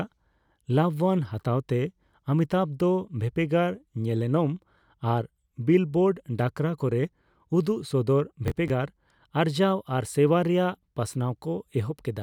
ᱞᱟᱵᱷᱵᱟᱱ ᱦᱟᱛᱟᱣ ᱛᱮ, ᱚᱢᱤᱛᱟᱵᱷ ᱫᱚ ᱵᱷᱮᱯᱮᱜᱟᱨ ᱧᱮᱱᱮᱞᱚᱢ ᱟᱨ ᱵᱤᱞᱵᱚᱨᱰ ᱰᱟᱠᱨᱟ ᱠᱚᱨᱮ ᱩᱫᱩᱜ ᱥᱚᱫᱚᱨ ᱵᱷᱮᱯᱮᱜᱟᱨ ᱟᱨᱡᱟᱣ ᱟᱨ ᱥᱮᱣᱟ ᱨᱮᱭᱟᱜ ᱯᱟᱥᱱᱟᱣ ᱠᱚ ᱮᱦᱚᱵ ᱠᱮᱫᱟ᱾